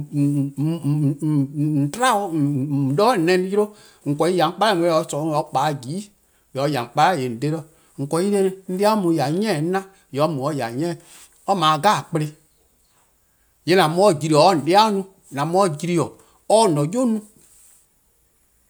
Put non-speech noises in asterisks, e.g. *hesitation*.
:on *hesitation* try-or, *hesitation* :on 'da-or :on 'da 'yle :on korn ghen :ya 'on 'kpala' :yee' or ple or kpa 'de :jiin' or :ya :on 'kpala' :yee :on :dha-dih. :on korn ghen 'on 'dei' mu :ya 'on 'ni 'on 'ye 'na :yee' or mu or :ya :on 'ni 'weh, :yee' or 'ble kplen 'jeh :ne. :yee' :an mu or 'o :jli or 'ye on 'dei' no, :yee' :an mu-or :jli or 'ye :an-a'a: 'yu